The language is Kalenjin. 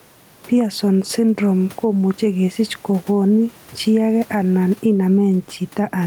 Pierson syndrome komuche kesich kogoni chi age alan inamen chita